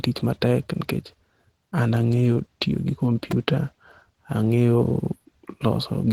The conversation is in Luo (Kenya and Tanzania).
tich matek nikech an ang'eyo tiyo gi computer, ang'eyo